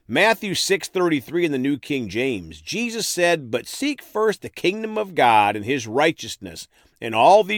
Matthew 6:33 in the New King James, Jesus said, "But seek first the kingdom of God and his righteousness, and all these